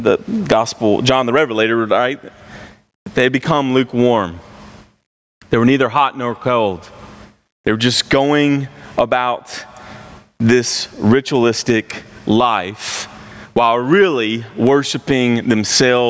the gospel, John the Revelator, right? They had become lukewarm. They were neither hot nor cold. They were just going about this ritualistic life while really worshiping themselves